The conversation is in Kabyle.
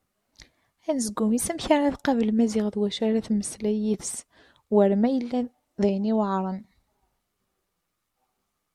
Anezgum-is amek ara tqabel Maziɣ d wacu ara temmeslay yid-s war ma yella-d wayen yuɛren.